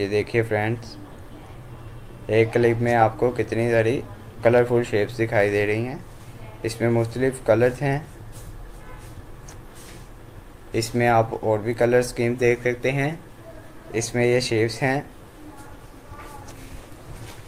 ये देखिए फ्रेंड्स एक क्लिप में आपको कितनी सारी कलरफुल शेप्स दिखाई दे रही हैं इसमें मुख्तलिफ़ कलर्स हैं इसमें आप और भी कलर स्कीम देख सकते हैं इसमें ये शेप्स हैं